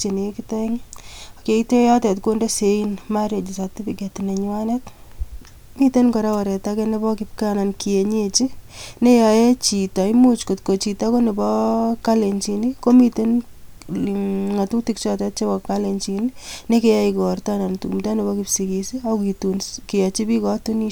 Yeitee yotet kondee sein marriage certificate nenywaanet. Miten kora oretage nebo kipgaa anan kienyeji neyoa chito, imuch kot ko chito koneboo kalenjin komiten, ng'atutik chotet chebo kalenjiin chekeyoe igortoo, tumdoo Nebo kipsigis ak keyochii biik kotunisiet.